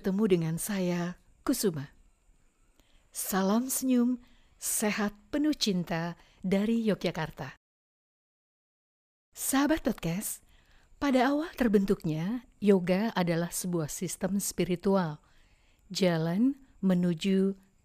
bertemu dengan saya Kusuma. Salam senyum, sehat penuh cinta dari Yogyakarta. Sahabat podcast, pada awal terbentuknya yoga adalah sebuah sistem spiritual, jalan menuju